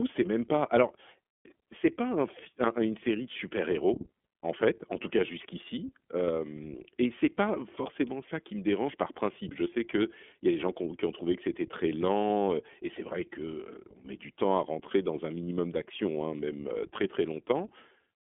c'est même pas. Alors, c'est pas un, une série de super-héros, en fait, en tout cas jusqu'ici. Euh, et c'est pas forcément ça qui me dérange par principe. Je sais qu'il y a des gens qui ont, trouvé que c'était très lent, euh, et c'est vrai que euh, on met du temps à rentrer dans un minimum d'action, hein, même euh, très très longtemps.